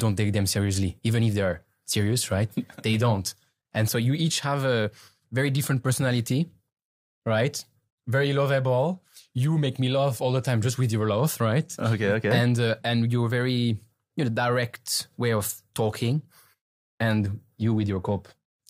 don't take them seriously, even if they're serious, right? they don't. And so you each have a very different personality, right? Very lovable. You make me laugh all the time just with your laugh, right? Okay, okay. And uh, and you're very you know direct way of talking, and you with your cop.